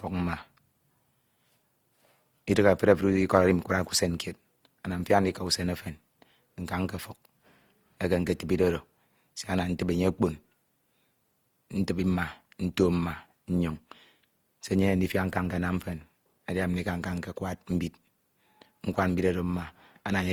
mma idighe efun ikọd oro enyem ndikura k'usen kied ana mfiak ndika usen efen nka nkofuk eke eketibide oro siak ana ntibi enye okpoñ ntibi mma nto mma nyoñ se nnyemde ndika nkanam mfen edi ndika nkawad mbid nkwad mbid nkwad mbid oro mma ana enye